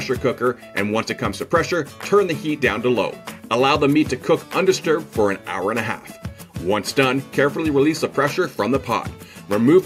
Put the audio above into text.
cooker, and once it comes to pressure, turn the heat down to low. Allow the meat to cook undisturbed for an hour and a half. Once done, carefully release the pressure from the pot. Remove